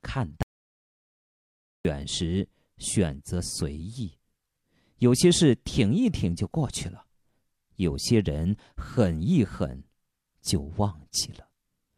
看淡；远时，选择随意。有些事挺一挺就过去了。有些人狠一狠，就忘记了；